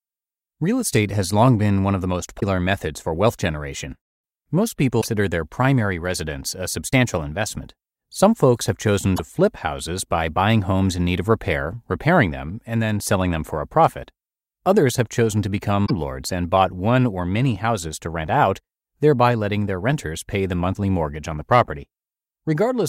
Real estate has long been one of the most popular methods for wealth generation. Most people consider their primary residence a substantial investment. Some folks have chosen to flip houses by buying homes in need of repair, repairing them, and then selling them for a profit. Others have chosen to become landlords and bought one or many houses to rent out, thereby letting their renters pay the monthly mortgage on the property. Regardless